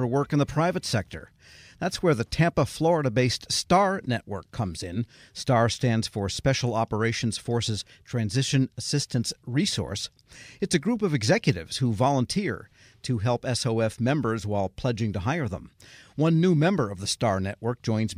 work in the private sector. That's where the Tampa, Florida based STAR network comes in. STAR stands for Special Operations Forces Transition Assistance Resource. It's a group of executives who volunteer to help SOF members while pledging to hire them. One new member of the STAR Network joins